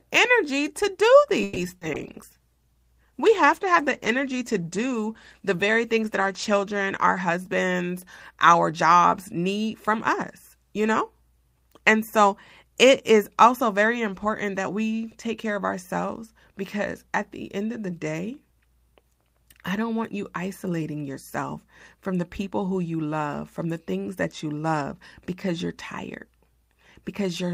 energy to do these things. We have to have the energy to do the very things that our children, our husbands, our jobs need from us, you know? And so it is also very important that we take care of ourselves because at the end of the day, I don't want you isolating yourself from the people who you love, from the things that you love, because you're tired, because your